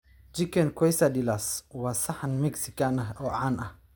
Chicken quesadillas waa saxan Mexican ah oo caan ah